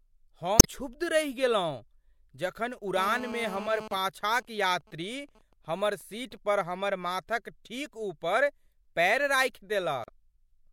हम क्षुब्ध रहि गेलहुँ जखन उड़ानमे हमर पाछाँक यात्री हमर सीट पर, हमर माथक ठीक ऊपर पैर राखि देलक।